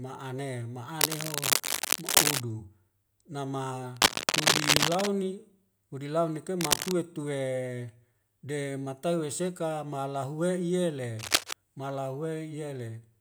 ma'ane ma'ane ho mo udu nama hudi launi hudi launi mekep maptua tu e de matau weseka malahue iyele malawe yele